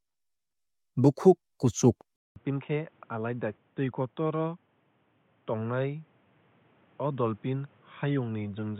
bukung kuchuk dolphin khe alaida Twui kotor o tongnai o dolphin hayungni jwngjaal